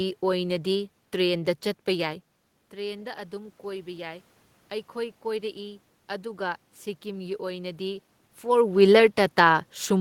ꯑꯣꯏꯅꯗꯤ ꯇ꯭ꯔꯦꯟꯗ ꯆꯠꯄ ꯌꯥꯏ, ꯇ꯭ꯔꯦꯟꯗ ꯑꯗꯨꯝ ꯀꯣꯏꯕ ꯌꯥꯏ, ꯑꯩꯈꯣꯏ ꯀꯣꯏꯔꯛꯏ ꯑꯗꯨꯒ ꯁꯤꯀꯤꯝꯒꯤ ꯑꯣꯏꯅꯗꯤ ꯐꯣꯔ ꯋꯤꯂꯔ ꯇꯥꯇꯥ